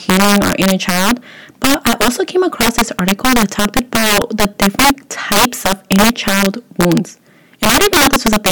healing our inner child. But I also came across this article that talked about the different types of inner child wounds. And I didn't even know this was a thing.